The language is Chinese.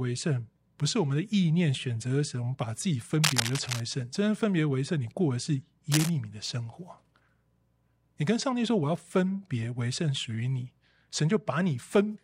为圣，不是我们的意念选择什么把自己分别，我就成为圣。真正分别为圣，你过的是耶利米的生活。你跟上帝说我要分别为圣，属于你，神就把你分